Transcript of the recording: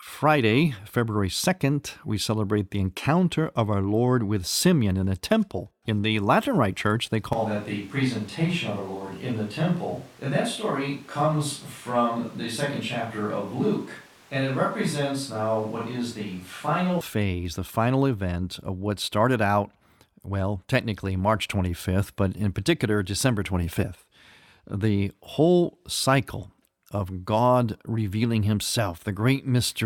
Friday, February 2nd, we celebrate the encounter of our Lord with Simeon in the temple. In the Latin Rite Church, they call that the presentation of our Lord in the temple. And that story comes from the second chapter of Luke. And it represents now what is the final phase, the final event of what started out, well, technically March 25th, but in particular December 25th. The whole cycle of God revealing Himself, the great mystery,